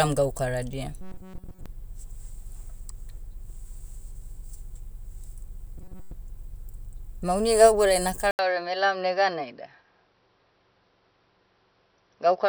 gaukaradia. Ma uni gau bodiai nakara orem elaom neganai da, gaukara